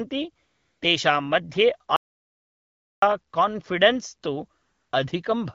भवन्ति तेषां मध्ये कान्फि़डेंस् तु अधिकं